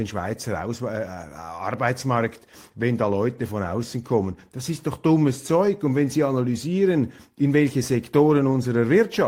den Schweizer Aus äh, äh Arbeitsmarkt, wenn da Leute von außen kommen. Das ist doch dummes Zeug. Und wenn Sie analysieren, in welche Sektoren unserer Wirtschaft